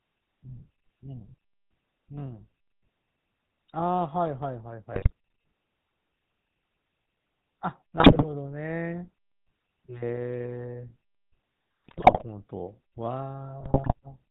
うん。うん。うんああ、はいはいはいはい。あ、なるほどね。へえ。あ、ほんと。わあ。